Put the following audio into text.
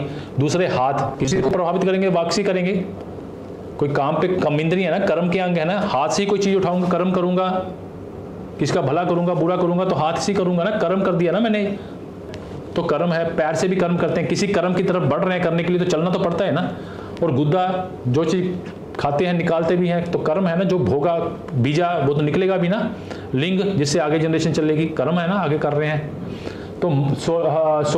दूसरे हाथ किसी को प्रभावित करेंगे वाक से करेंगे कोई काम पे कम इंद्रिय है ना कर्म के अंग है ना हाथ से कोई चीज उठाऊंगा कर्म करूंगा किसका भला करूंगा बुरा करूंगा तो हाथ से करूंगा ना कर्म कर दिया ना मैंने तो कर्म है पैर से भी कर्म करते हैं किसी कर्म की तरफ बढ़ रहे हैं करने के लिए तो चलना तो पड़ता है ना और गुद्दा जो चीज खाते हैं निकालते भी हैं तो कर्म है ना जो भोगा बीजा वो तो निकलेगा भी ना लिंग जिससे आगे जनरेशन चलेगी कर्म है ना आगे कर रहे हैं तो सो,